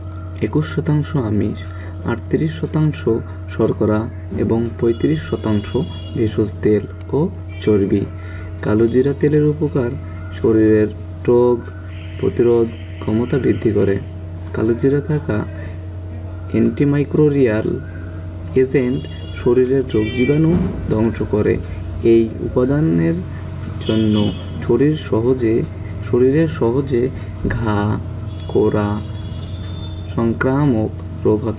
একুশ শতাংশ আমিষ আটত্রিশ শতাংশ শর্করা এবং পঁয়ত্রিশ শতাংশ ভেষজ তেল ও চর্বি কালোজিরা তেলের উপকার শরীরের টক প্রতিরোধ ক্ষমতা বৃদ্ধি করে কালোজিরা থাকা অ্যান্টিমাইক্রোরিয়াল এজেন্ট শরীরের রোগ জীবাণু ধ্বংস করে এই উপাদানের জন্য শরীর সহজে শরীরের সহজে ঘা কোরা সংক্রামক রোগ হতে